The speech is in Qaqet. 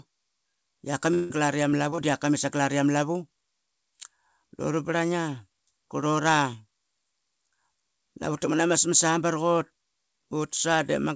rak kamit sagal ari iama lavu diak kamit sagal ari lama lavu. Urabrainga qrlora lavu ratakmat nama smas a barakot utasa dip magat